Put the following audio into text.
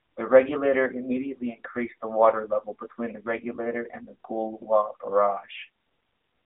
The Regulator immediately increased the water level between the Regulator and the Goolwa Barrage.